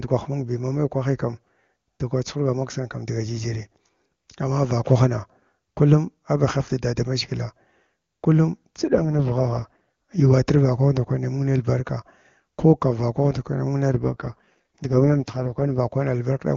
ndukwaha mandi ha maiy kwahbi kam dadda kwa chuhurga maksin kam dga jijiryi amma kwah naa kullum aɓa hyev dida da naʒhgila, kullum tsiɗan nivgha gha yuwatr vakwah ndakurni mung valbarka ko kaf vakwah ndakwani mung nalbarka digh miyam tahala kwah vakwan albakini